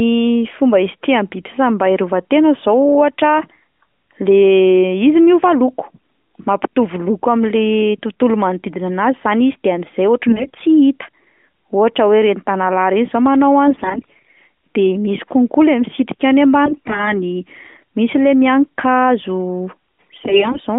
Ny fomba hisitrihan'ny biby sasany mba hiarovan-tena zao ohatra le izy miova loko, mampitovy loko amin'le tontolo manodidina anazy zany izy amin'izay ohatry ny hoe tsy hita, ohatra hoe reny tanalahy ireny zao manao an'izany, de misy konko le misitrika any ambany tany, misy le mihani-kazo, zay ihany izao